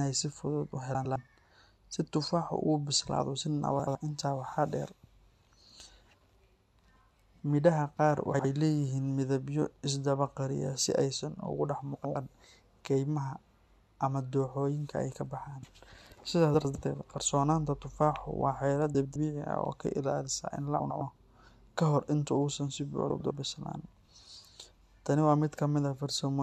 aanay si fudud u helin, si tufaaxu u bislaado si nabad ah. Intaa waxaa dheer, midhaha qaar waxay leeyihiin midabyo isdaba qariya si aysan uga dhex muuqan kaymaha ama dooxooyinka ay ka baxaan. Sidaas darteed, qarsoonaanta tufaaxu waa xeelad dabiici ah oo ka ilaalisa in la cuno ka hor inta uusan si buuxda u bislaan. Tani waa mid ka mid ah farsamooyinka